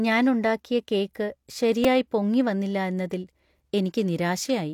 ഞാൻ ഉണ്ടാക്കിയ കേക്ക് ശരിയായി പൊങ്ങിവന്നില്ല എന്നതിൽ എനിക്ക് നിരാശയായി .